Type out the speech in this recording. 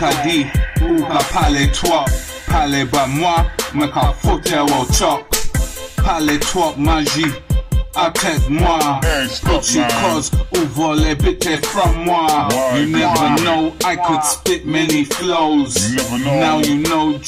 Kadi, Uka Pale Toi, Pale Bamwa, meka a fauteuil au chop. Pale Toi Magie, avec moi. Bitchy cause ouvre les bites from moi. You never know, I could spit many flows. Now you know,